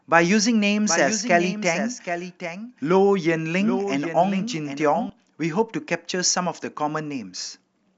by using names as Kelly Tang Low Yen Ling and Ong Jin Teong we hope to capture some of the common names